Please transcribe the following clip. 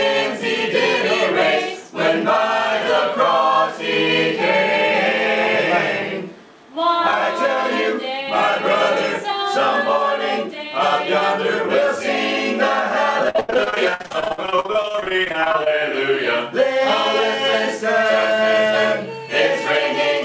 sins he did erase when by the cross he came. One I tell you, day, my brother, some morning day, up yonder we'll sing the hallelujah song. of oh, glory, hallelujah.